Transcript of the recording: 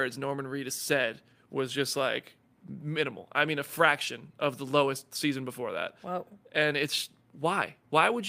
Norman Reedus said was just like minimal. I mean, a fraction of the lowest season before that. Whoa. And it's why? Why would